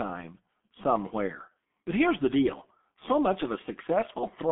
somewhere. But here's the deal so much of a successful,